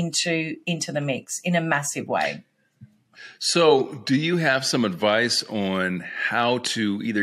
into into the mix in a massive way. So, do you have some advice on how to either